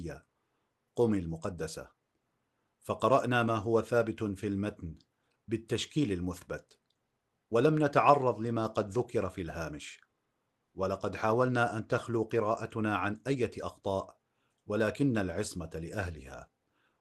قم المقدسه فقرانا ما هو ثابت في المتن بالتشكيل المثبت ولم نتعرض لما قد ذكر في الهامش ولقد حاولنا ان تخلو قراءتنا عن ايه اخطاء ولكن العصمه لاهلها